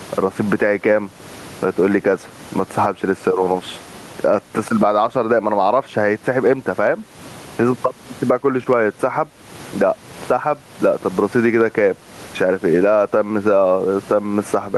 الرصيد بتاعي كام فتقول لي كذا ما تسحبش لسه سعر ونص اتصل بعد 10 دقايق ما انا ما اعرفش هيتسحب امتى فاهم لازم تقعد تبقى كل شويه تسحب لا تسحب لا طب رصيدي كده كام مش عارف ايه لا تم سا... تم السحب يا